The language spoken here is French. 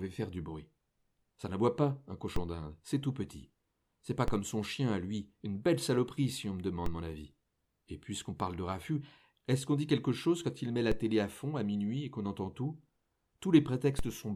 faire du bruit. Ça n'aboie pas, un cochon d'Inde, c'est tout petit. C'est pas comme son chien à lui, une belle saloperie si on me demande mon avis. Et puisqu'on parle de Rafu, est-ce qu'on dit quelque chose quand il met la télé à fond à minuit et qu'on entend tout tous les prétextes sont